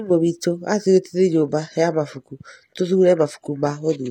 Mwarimũ witũ aatwĩrire tũthiĩ nyũmba ya mabuku tũthuure mabuku ma ũthuthuria